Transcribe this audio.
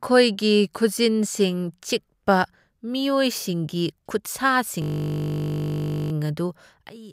ꯃꯈꯣꯏꯒꯤ ꯈꯨꯖꯤꯟꯁꯤꯡ ꯆꯤꯛꯄ ꯃꯤꯑꯣꯏꯁꯤꯡꯒꯤ ꯈꯨꯠꯁꯥꯁꯤꯡ ꯑꯗꯨ ꯑꯩ ꯍꯩꯅꯗꯕ ꯑꯃ ꯐꯥꯎꯏ꯫